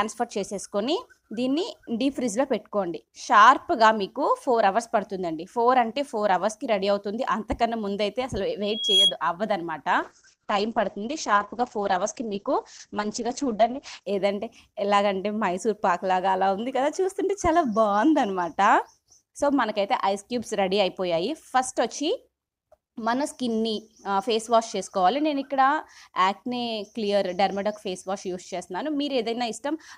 transfer చేసేసుకొని దీన్ని deep ఫ్రిడ్జ్లో పెట్టుకోండి షార్ప్గా మీకు ఫోర్ అవర్స్ పడుతుందండి ఫోర్ అంటే ఫోర్ అవర్స్కి రెడీ అవుతుంది అంతకన్నా ముందైతే అసలు వెయిట్ చేయదు అవ్వదనమాట టైం పడుతుంది షార్ప్గా ఫోర్ అవర్స్కి మీకు మంచిగా చూడండి ఏదంటే ఎలాగంటే మైసూర్ పాక్ లాగా అలా ఉంది కదా చూస్తుంటే చాలా బాగుందనమాట సో మనకైతే ఐస్ క్యూబ్స్ రెడీ అయిపోయాయి ఫస్ట్ వచ్చి మన స్కిన్ని ఫేస్ వాష్ చేసుకోవాలి నేను ఇక్కడ యాక్నే క్లియర్ డర్మడక్ ఫేస్ వాష్ యూస్ చేస్తున్నాను మీరు ఏదైనా ఇష్టం